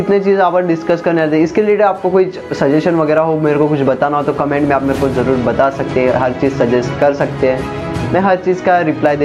इतने चीज़ आप डिस्कस करने आते हैं इसके रिलेटेड आपको कोई सजेशन वगैरह हो मेरे को कुछ बताना हो तो कमेंट में आप मेरे को ज़रूर बता सकते हैं हर चीज़ सजेस्ट कर सकते हैं मैं हर चीज़ का रिप्लाई दे